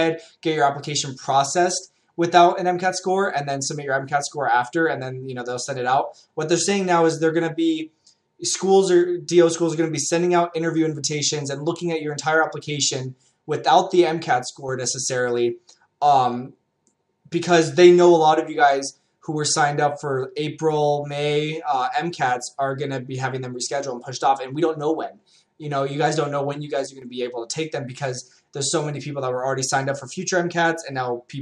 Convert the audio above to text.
ahead, get your application processed, without an MCAT score and then submit your MCAT score after, and then you know they'll send it out. What they're saying now is they're going to be schools or DO schools are going to be sending out interview invitations and looking at your entire application without the MCAT score necessarily, um, because they know a lot of you guys who were signed up for April, May uh, MCATs are going to be having them rescheduled and pushed off, and we don't know when you know, you guys don't know when you guys are going to be able to take them because there's so many people that were already signed up for future MCATs, and now